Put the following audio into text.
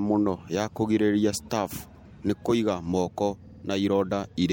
mũno ya kũrigĩrĩria staph nĩ kũiga moko na ironda irĩ